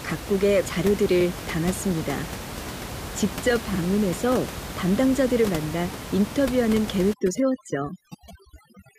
각국의 자료들을 담았습니다. 직접 방문해서 담당자들을 만나 인터뷰하는 계획도 세웠죠.